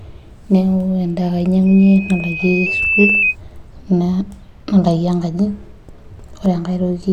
neeku endaa ake ainyangunyie naalaki sukul naalakie enkaji, ore enkae toki